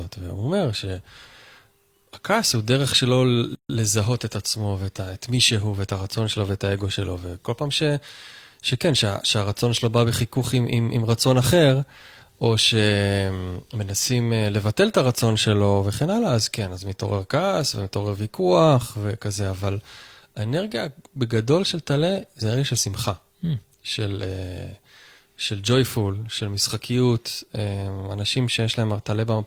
הזאת. והוא אומר שהכעס הוא דרך שלו לזהות את עצמו ואת את מי שהוא ואת הרצון שלו ואת האגו שלו. וכל פעם ש... שכן, שה... שהרצון שלו בא בחיכוך עם, עם, עם רצון אחר, או שמנסים אה, לבטל את הרצון שלו וכן הלאה, אז כן, אז מתעורר כעס ומתעורר ויכוח וכזה, אבל האנרגיה בגדול של טלה זה אנרגיה של שמחה, mm. של, אה, של ג'ויפול, של משחקיות. אה, אנשים שיש להם טלה במפה,